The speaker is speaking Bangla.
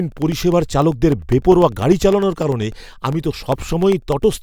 পরিষেবার চালকদের বেপরোয়া গাড়ি চালানোর কারণে আমি তো সবসময়ই তটস্থ